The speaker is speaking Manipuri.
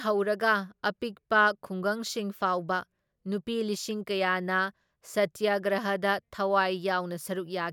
ꯍꯧꯔꯒ ꯑꯄꯤꯛꯄ ꯈꯨꯡꯒꯪꯁꯤꯡ ꯐꯥꯎꯕ ꯅꯨꯄꯤ ꯂꯤꯁꯤꯡ ꯀꯌꯥꯅ ꯁꯇꯤꯌꯒ꯭ꯔꯍꯗ ꯊꯋꯥꯏ ꯌꯥꯎꯅ ꯁꯔꯨꯛ